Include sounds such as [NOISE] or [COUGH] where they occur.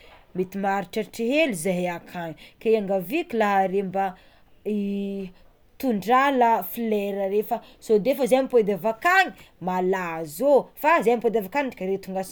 mety mahariharitrry hely zehe akagny ke hiangaviko are mba hi- [HESITATION] tondrà lah flera reo fa sode fa zay mipody avy akagny malazo fa zay mipody avy akagny ndraiky are tongasana-